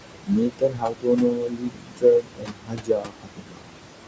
Nathan Hartono Lin Chen and Hajjah Fatimah